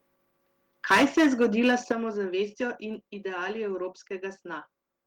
Kaj se je zgodilo s samozavestjo in ideali evropskega sna?